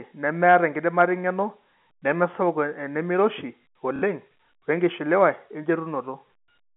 nemeeta enkidimata eng'eno nemesapuk oenemeiroshi oleng oenkishiliwa enchetunoto.